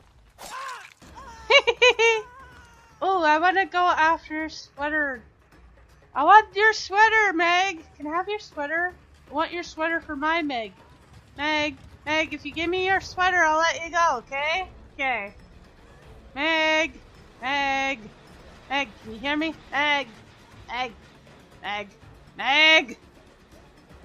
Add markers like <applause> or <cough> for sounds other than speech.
<laughs> oh, I want to go after your sweater. I want your sweater, Meg! Can I have your sweater? I want your sweater for my Meg. Meg, Meg, if you give me your sweater, I'll let you go, okay? Okay. Meg, Meg, Meg, can you hear me? Meg, Meg, Meg, Meg,